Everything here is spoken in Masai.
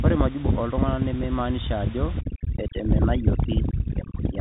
ore majibu ooltung'anak nemeimaanisha ajo etemenayioki emueyian